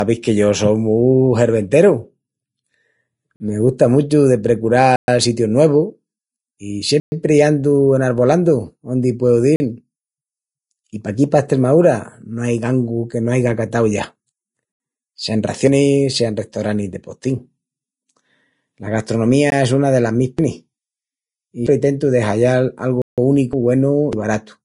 sabis que yo só mu herventeru. Me gusta muchu de precural sitius nuevus i siempri andu enarvolandu óndi pueu dil. I paquí pa Estremaúra, no ai gangu que no aiga catau ya, sean racionis, sean restoranis de postín. La gastronomía es una delas mis passionis, i siempri tentu de hallal algu únicu, güenu i baratu.